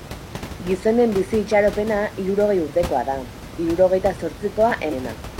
Gizonen bizi itxaropena hirurogei urtekoa da, hirurogeita zortzikoa emakumeena.